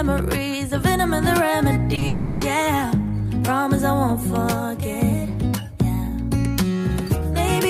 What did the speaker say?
memories, the venom and the remedies, yeah. Promise I won't forget.